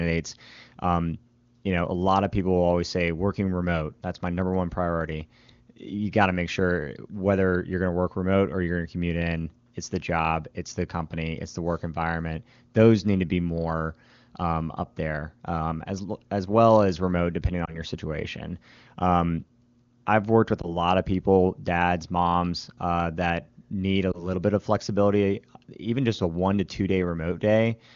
candidates. Um, you know, a lot of people will always say working remote. That's my number one priority. You got to make sure whether you're going to work remote or you're going to commute in. It's the job, it's the company, it's the work environment. Those need to be more um, up there, um, as as well as remote, depending on your situation. Um, I've worked with lot of people, dads, moms, uh, that need a little bit of flexibility. Even just a one to two day remote day